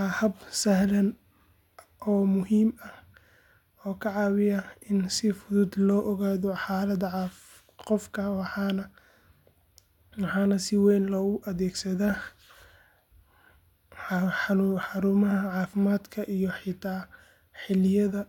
hab sahlan oo muhiim ah oo ka caawiya in si fudud loo ogaado xaaladda qofka, waxaana si weyn loogu adeegsadaa xarumaha caafimaadka iyo xitaa xilliyada